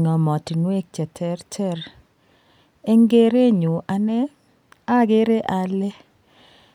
eng' emotinwek cheterter eng' kerenyu ane agere ale